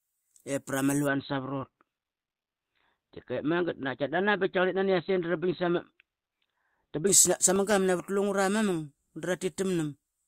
ep pra ma luan savrol. Tkiqep magat benani uise dra bingsama gam navat lungra ma mung dra tit tamnam.